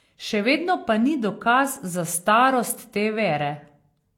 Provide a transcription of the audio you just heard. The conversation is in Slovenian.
Še vedno pa ni dokaz za starost te vere.